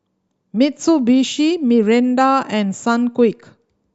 Mitsubishi Mirinda and Sunquick